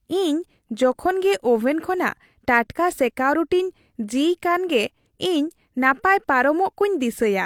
ᱤᱧ ᱡᱚᱠᱷᱚᱱ ᱜᱮ ᱳᱵᱷᱮᱱ ᱠᱷᱚᱱᱟᱜ ᱴᱟᱴᱠᱟ ᱥᱮᱠᱟᱣ ᱨᱩᱴᱤᱧ ᱡᱤᱭ ᱠᱦᱟᱱᱜᱮ ᱤᱧ ᱱᱟᱯᱟᱭ ᱯᱟᱨᱚᱢᱟᱜ ᱠᱚᱧ ᱫᱤᱥᱟᱹᱭᱟ